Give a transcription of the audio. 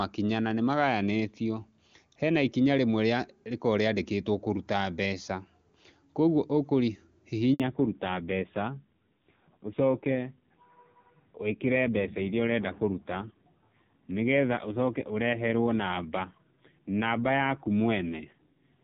makinya nanĩ maganĩtio, hena ikinya rĩmwe rĩkoragwo rĩandĩkĩtwo kũruta mbeca, kuoguo ũkũhihinya kũruta mbeca, ũcoke wĩkĩre mbeca iria ũrenda kũruta, nĩgetha ũcoke ũreherwo namba, namba yaku mwene,